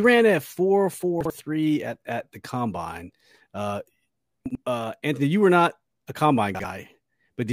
ran at 4.43 at, at the combine. Uh, uh, Anthony, you were not a combine guy, but